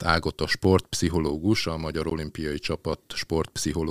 Ágot, a sportpszichológus, a Magyar Olimpiai Csapat sportpszichológiai